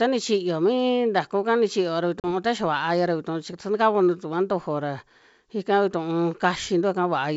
ta nichiyo mii ntaku'ka ni chiyo ra vi tuu ta xia vaaya ra, vituu chi satakavantu tuma ntojo ra ika vituu kaxintua'ka vaa